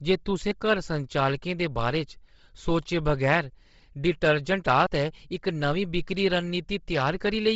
जे तुसें घर संचालकें दे बारे च सोचे बगैर डिटर्जैंट आस्तै इक नमीं बिक्करी रणनीति त्यार करी लेई